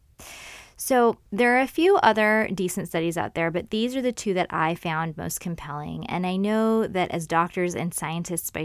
So there are a few other decent studies out there, but these are the two that I found most compelling. And I know that as doctors and scientists by